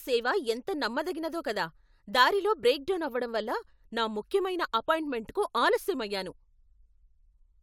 సేవ ఎంత నమ్మదగనిదో కదా! దారిలో బ్రేకుడౌన్ అవడంవల్ల నా ముఖ్యమైన అపాయింట్మెంట్కు ఆలస్యం అయ్యాను!